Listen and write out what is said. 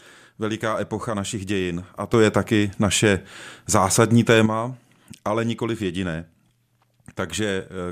veliká epocha našich dějin a to je taky naše zásadní téma, ale nikoliv jediné. Takže eh,